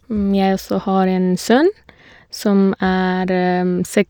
Jeg også har en sønn som er seks